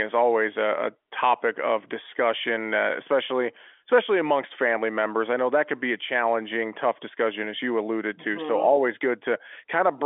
is always a, a topic of discussion, uh, especially especially amongst family members. I know that could be a challenging, tough discussion, as you alluded to. Mm-hmm. So always good to kind of